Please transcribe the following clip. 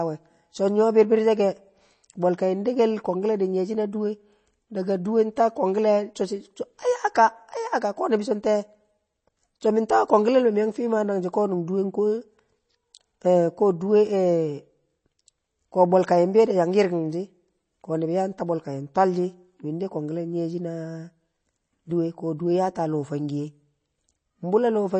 fawe so nyo birbir she le bol kaye dekel kongile nye shi na duwe ai duwe faa kangkile so ayaaka ayaaka lambi so nte so min tawe longilel me mi yang a nan ko duwe nko ko duwe bol kaye biyo yang yirkin shi nibi ta bol kaye twalshi nibi de kongile nye shi na duwe ko duwe yaata llo fangiye bull a llo